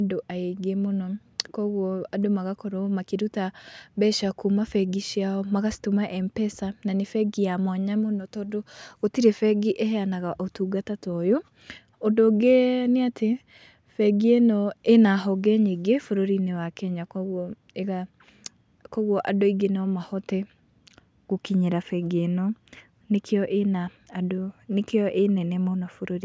andũ aingĩ mũno. Koguo andũ magakorwo makĩruta mbeca kuuma bengi ciao magacitũma M-pesa, na nĩ bengi ya mwanya mũno tondũ gũtirĩ bengi ĩngĩ ĩheanaga ũtungata ta ũyũ. Ũndũ ũngĩ nĩ atĩ bengi ĩno ĩna honge nyingĩ bũrũri-inĩ wa Kenya koguo, koguo andũ aingĩ nomahote gũkinyĩra bengi ĩno nĩkĩo ĩna andũ, nĩkĩo ĩ nene mũno bũrũri-inĩ.